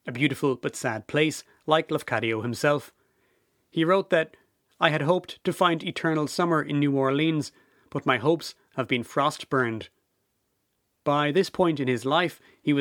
a beautiful but sad place, like Lafcadio himself. He wrote that, I had hoped to find eternal summer in New Orleans, but my hopes have been frost burned. By this point in his life, he